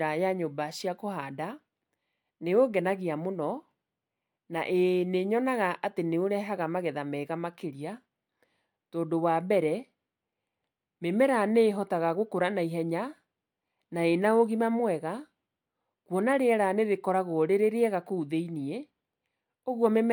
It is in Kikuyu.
ya nyũmba cia kũhanda, nĩũngenagia mũno na ĩ nĩnyonaga atĩ nĩũrehaga magetha mega makĩria, tondũ wambere, mĩmera nĩ ĩhotaga gũkũra naihenya, na ĩna ũgima mwega, kuona rĩera nĩ rĩkoragwo rĩ rĩega kũu thĩinĩ, ũguo mĩmera